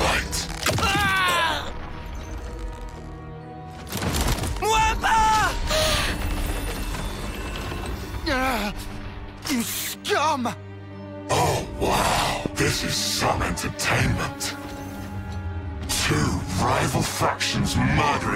you scum! Oh, wow. This is some entertainment. Two rival factions murdering